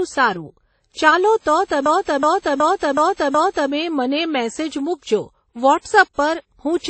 સારું ચાલો તો તમે મને મેસેજ મૂકજો વોટ્સઅપ પર હું